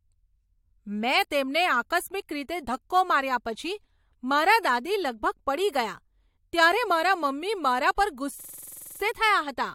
મેં તેમને આકસ્મિક રીતે ધક્કો માર્યા પછી મારાં દાદી લગભગ પડી ગયાં ત્યારે મારાં મમ્મી મારા પર ગુસ્સે થયાં હતાં.